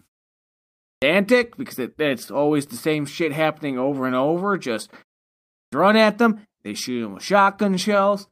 pedantic because it, it's always the same shit happening over and over. Just run at them, they shoot them with shotgun shells,